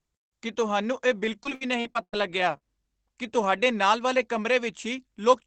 ਕੀ ਤੁਹਾਨੂੰ ਇਹ ਬਿਲਕੁਲ ਵੀ ਪਤਾ ਨਹੀਂ ਲੱਗਿਆ ਕੀ ਤੁਹਾਡੇ ਨਾਲ ਵਾਲੇ ਕਮਰੇ ਵਿੱਚ ਹੀ ਲੋਕ